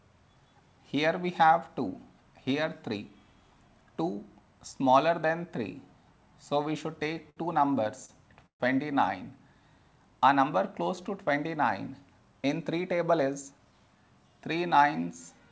Here we have 2, here 3. 2 smaller than 3. So we should take two numbers 29 a number close to 29 in 3 table is 3 nines